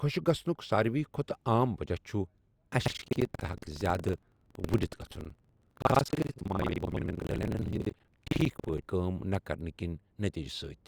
خۄشٕک گَژھنُک سارِوٕیہ کھۄتہٕ عام وجہ چُھ اشہِ كہِ تحٗك زیادٕ وٗڈِتھ گژھٗن ، خاص كرِتھ مایہ بومِین گلینڈن ہندِ ٹھیكھ پٲٹھۍ كٲم نہٕ كرنہٕ كہِ نتیجہٕ سۭتۍ